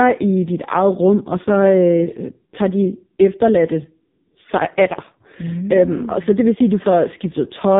i dit eget rum, og så øh, tager de efterladte sig af dig. Mm. Øhm, og så det vil sige, at du får skiftet tøj,